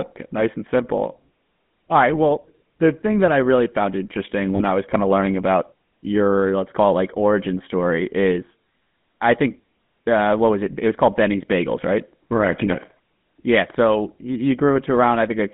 nice and simple. All right. Well, the thing that I really found interesting when I was kind of learning about your let's call it like origin story is, I think uh, what was it? It was called Benny's Bagels, right? Right. Yeah. Yeah. So you grew it to around I think like